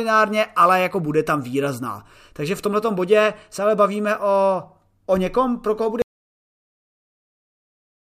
lineárně, ale jako bude tam výrazná. Takže v tomto bodě se ale bavíme o, o někom, pro koho bude